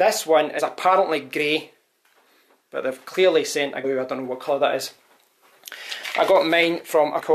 This one is apparently grey, but they've clearly sent a blue, I don't know what colour that is. I got mine from a